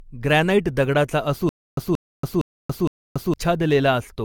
Granite दगडाचा असून आच्छादलेला असतो.